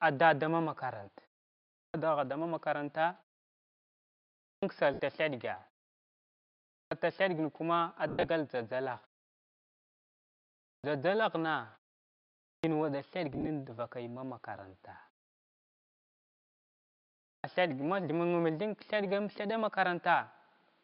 adadama makaranta dgha da ma makaranta məng sarta thəɗga sarta thəlgən kuma adagal d jzajzalla jzajzallaghna inwa da thədga nən dvakaya ma marata’a n thədg ma thnəna thəng nən thədg makaranta